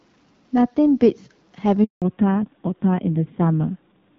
nothing beats having Otak Otak in the summer